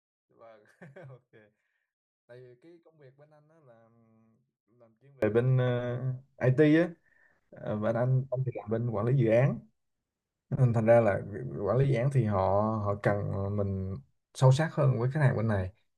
vâng ok tại vì cái công việc bên anh á là làm chuyên về bên ờ, IT á Ờ, bên anh anh thì làm bên quản lý dự án nên thành ra là quản lý dự án thì họ họ cần mình sâu sát hơn với khách hàng bên này